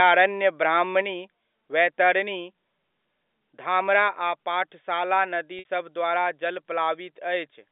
अभयारण्य ब्राह्मणी, बैतरणी, धामरा आ पाठशाला नदीसभ द्वारा जलप्लावित अछि।